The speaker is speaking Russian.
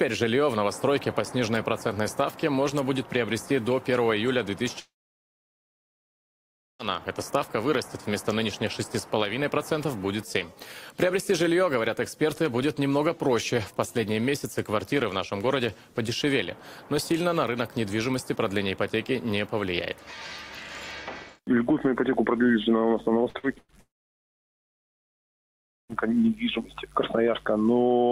жилье в новостройке по сниженной процентной ставке можно будет приобрести до 1 июля 2022 она, эта ставка вырастет. Вместо нынешних 6,5% будет 7%. Приобрести жилье, говорят эксперты, будет немного проще. В последние месяцы квартиры в нашем городе подешевели. Но сильно на рынок недвижимости продление ипотеки не повлияет. Льготную ипотеку продлили у нас на новостройке. рынка недвижимости Красноярска,